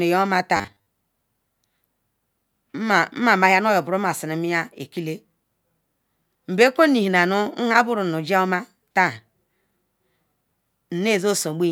yoma tan oyo bronu oma akila nbekwe iyinal nhan broni oma tan nbia no soboyie